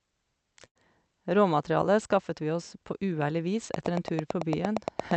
Råmaterialet skaffet vi oss på uærlig vis etter en tur på byen, he he.